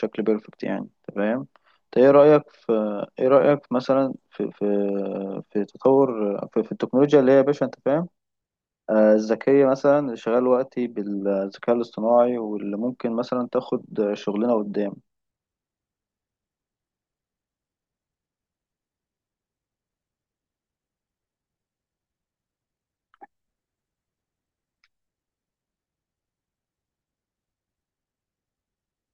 وشكل بيرفكت يعني تمام ايه رايك في ايه رايك مثلا في في في تطور في, في التكنولوجيا اللي هي يا باشا انت فاهم آه، الذكيه مثلا اللي شغال وقتي بالذكاء الاصطناعي واللي ممكن مثلا تاخد شغلنا قدام